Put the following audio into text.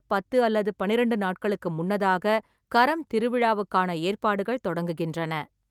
பத்து அல்லது பன்னிரெண்டு நாட்களுக்கு முன்னதாக கரம் திருவிழாவுக்கான ஏற்பாடுகள் தொடங்குகின்றன.